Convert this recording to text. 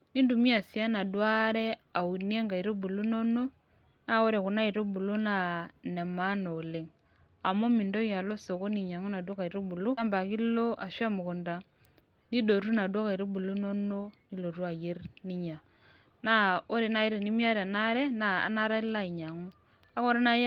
nintumia sii enaduo are aunie inkaitubulu inonok naa ore kuna aitubulu naa ine maana oleng amu mintoki alo sokoni ainyiang'u inadua aitubulu olchamba ake ilo ashu emukunta nidotu inaduo kaitubulu inonok nilotu ayierr ninyia naa ore naaji tenimiata ena are naa enaata ilo ainyiang'u kake ore naai